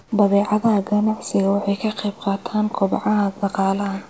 Badeecadaha ganacsigu waxay ka qayb qaataan kobaca dhaqaalaha.